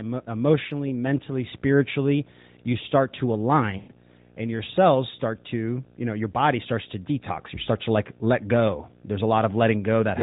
emo- emotionally, mentally, spiritually, you start to align and your cells start to, you know, your body starts to detox. You start to like let go. There's a lot of letting go that